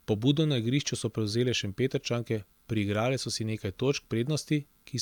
Pobudo na igrišču so prevzele Šempetrčanke, priigrale so si nekaj točk prednosti, ki